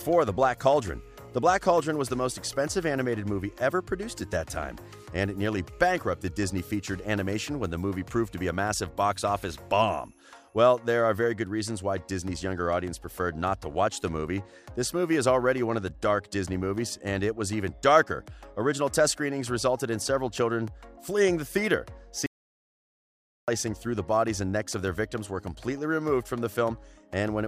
4, The Black Cauldron. The Black Cauldron was the most expensive animated movie ever produced at that time, and it nearly bankrupted Disney featured animation when the movie proved to be a massive box office bomb. Well, there are very good reasons why Disney's younger audience preferred not to watch the movie. This movie is already one of the dark Disney movies, and it was even darker. Original test screenings resulted in several children fleeing the theater. Scenes slicing through the bodies and necks of their victims were completely removed from the film, and when it